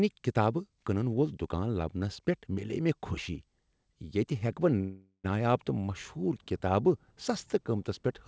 کتاب کٕنن وۄل دکان لبنس پٮ۪ٹھ میلیے مےٚ خوشی ۔ ییتِہ ہیکہٕ بہٕ نایاب تہٕ مشہور کتابہٕ سستہٕ قۭمتس پٮ۪ٹھ